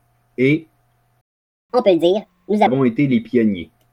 et, on peut le dire, nous avons été les pionniers.